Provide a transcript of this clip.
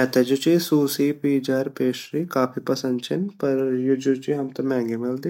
मेते जु ची शुशी पिज़्ज़ा अर पेस्ट्री काफी पसंद ची पर यु जु छिन उ हमते काफी मेहंगी मिलदी